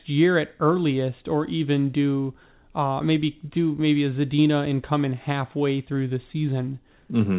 year at earliest, or even do uh, maybe do maybe a Zadina and come in halfway through the season, mm-hmm.